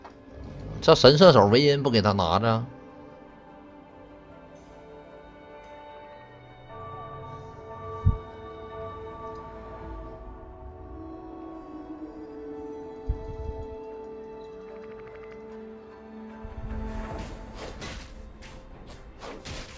这神射手维恩不给他拿着，